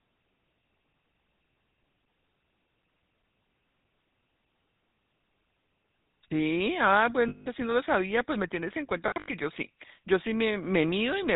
Sí, ah, bueno, sí no lo sabía, pues me tienes en cuenta porque yo sí, yo sí me, me mido y me